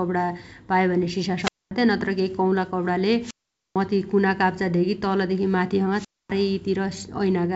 कपडा पायो भने सिसा अद्दे नत्र केइ कौला कपडाले मथि कुना काप्चा धेगी तलदेखी माथीसम्म चारैतिर ऐेनागा